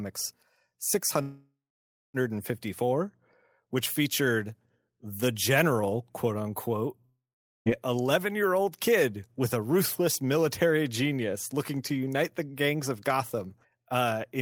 Comics 654, which featured the general, quote unquote, 11 year old kid with a ruthless military genius looking to unite the gangs of Gotham uh, in